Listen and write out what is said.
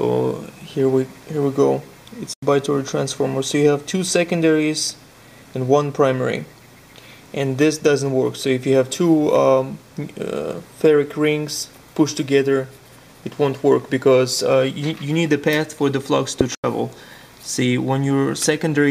So here we here we go. It's a bi-toroid transformer. So you have two secondaries and one primary. And this doesn't work. So if you have two um, uh, ferric rings pushed together, it won't work because uh, you, you need a path for the flux to travel. See, when your secondary